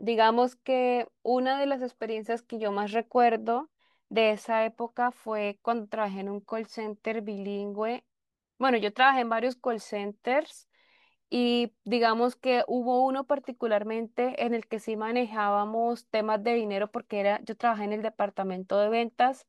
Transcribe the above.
digamos que una de las experiencias que yo más recuerdo de esa época fue cuando trabajé en un call center bilingüe. Bueno, yo trabajé en varios call centers y digamos que hubo uno particularmente en el que sí manejábamos temas de dinero porque era, yo trabajé en el departamento de ventas.